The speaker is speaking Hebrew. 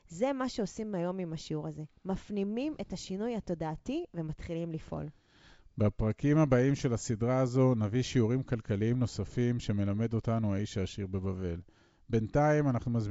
זה מה שעושים היום עם השיעור הזה. מפנימים את השינוי התודעתי ומתחילים לפעול. בפרקים הבאים של הסדרה הזו נביא שיעורים כלכליים נוספים שמלמד אותנו האיש העשיר בבבל. בינתיים אנחנו